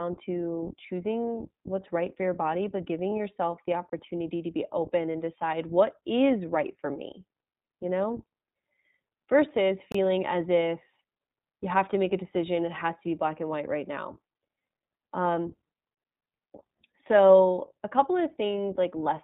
to choosing what's right for your body but giving yourself the opportunity to be open and decide what is right for me, you know? Versus feeling as if you have to make a decision it has to be black and white right now. Um, so, a couple of things like